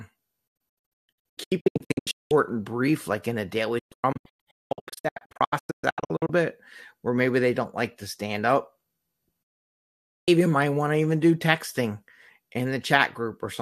keeping things short and brief like in a daily scrum helps that process out a little bit where maybe they don't like to stand up even might want to even do texting in the chat group or